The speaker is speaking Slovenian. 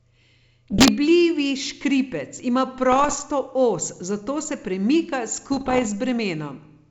Gibljivi škripec ima prosto os, zato se premika skupaj z bremenom.